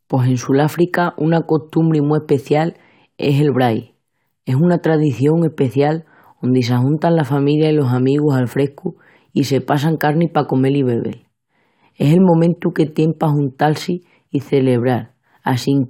Pos en Suláfrica una costumbri mu especial es el Braai, es una tradición especial ondi s'ajuntan la familia i los amigus al frescu i se passan carni pa comel i bebel. Es el momentu que tienin p'ajuntal-si i celebral assinque